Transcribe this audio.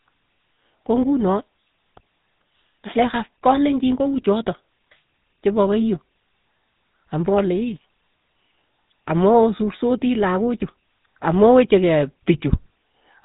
ko ng'uno ng'alek ap kalenjin ko uchotok, chepo keiyo, ambole ii, amoosursoti lakochu, amowecheke pichu,